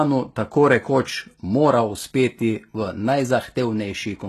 tako rekoč mora uspeti v najzahtevnejši